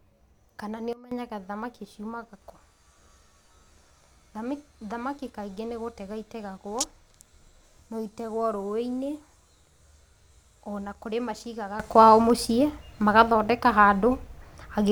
? Kana nĩ ũmenyaga thamaki ciumaga kũũ ? Thamaki kaingĩ nĩ gũtegwo itegagwo. No itegwo rũĩ-inĩ, ona kũrĩ macigaga kwao mũciĩ magathondeka handũ.